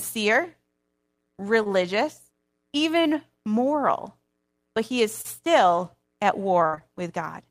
sincere, religious, even moral, but he is still at war with God.